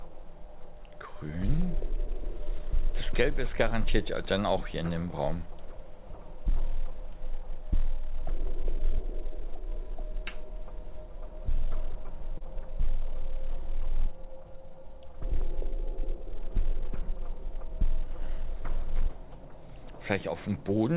Grün. Das Gelb ist garantiert dann auch hier in dem Raum. Vielleicht auf dem Boden